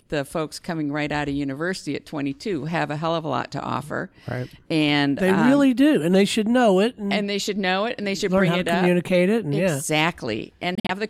the folks coming right out of university at 22 have a hell of a lot to offer. Right. And they um, really do. And they should know it. And, and, they should know it. And they should learn bring how it to up. communicate it. And, exactly. Yeah. And have the